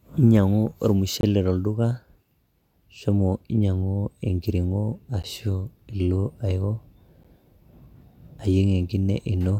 inyiang'u ormushele tolduka shomo inyiang'u enkirng'o ashu ilo aiko, ayieng enkine ino,